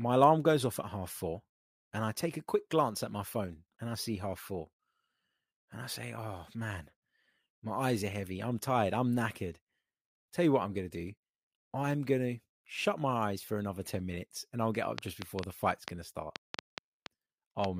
My alarm goes off at half four, and I take a quick glance at my phone and I see half four. And I say, Oh man, my eyes are heavy. I'm tired. I'm knackered. Tell you what I'm going to do. I'm going to shut my eyes for another 10 minutes and I'll get up just before the fight's going to start. Oh,